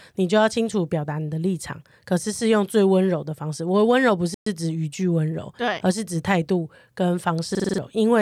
你就要清楚表达你的立场。可是是用最温柔的方式。我温柔不是指语句温柔，对，而是指态度跟方式柔，因为